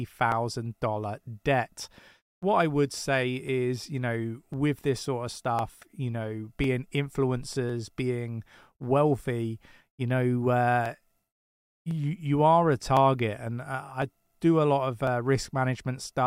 $70,000 debt. What I would say is, you know, with this sort of stuff, you know, being influencers, being wealthy, you know, uh, you you are a target, and uh, I do a lot of uh, risk management stuff,